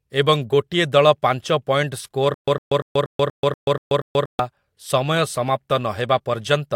ଏବଂ ଗୋଟିଏ ଦଳ ପାଞ୍ଚ ପଏଣ୍ଟ ସ୍କୋର ସମୟ ସମାପ୍ତ ନହେବା ପର୍ଯ୍ୟନ୍ତ